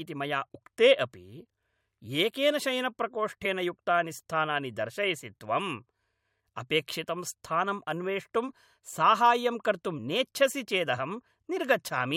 इति मया उक्ते अपि एकेन शयनप्रकोष्ठेन युक्तानि स्थानानि दर्शयसि त्वम्? अपेक्षितं स्थानम् अन्वेष्टुं साहाय्यं कर्तुं नेच्छसि चेदहं निर्गच्छामि।